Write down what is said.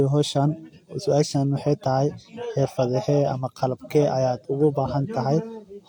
howshan ama suashan waxeey tahay qalabkee ugu bahan tahay